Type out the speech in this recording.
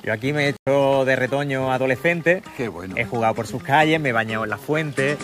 Yo aquí me he hecho de retoño adolescente. Qué bueno. He jugado por sus calles, me he bañado en las fuentes.